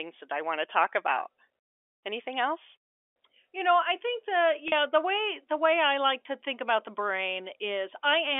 things that I want to talk about? Anything else? You know, I think the yeah, the way the way I like to think about the brain is I am